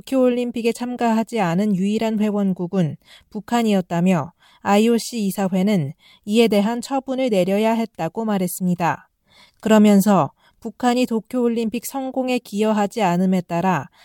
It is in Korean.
도쿄올림픽에 참가하지 않은 유일한 회원국은 북한이었다며 IOC 이사회는 이에 대한 처분을 내려야 했다고 말했습니다. 그러면서 북한이 도쿄올림픽 성공에 기여하지 않음에 따라